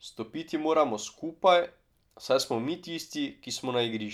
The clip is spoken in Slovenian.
Stopiti moramo skupaj, saj smo mi tisti, ki smo na igrišču.